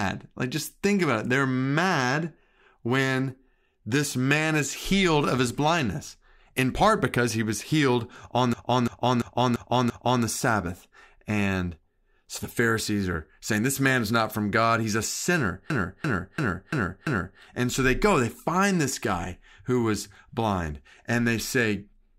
Like, just think about it. They're mad when this man is healed of his blindness, in part because he was healed on the Sabbath. And so the Pharisees are saying, This man is not from God. He's a sinner. And so they go, they find this guy, who was blind. And they say,